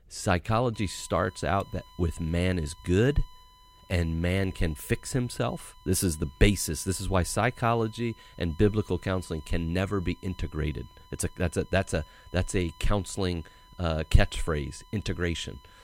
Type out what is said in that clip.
Psychology starts out that with man is good and man can fix himself. This is the basis. This is why psychology and biblical counseling can never be integrated. It's a that's a that's a that's a counseling uh, catchphrase integration.